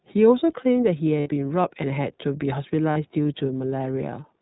he also claimed that he had been robbed and had to be hospitalised due to malaria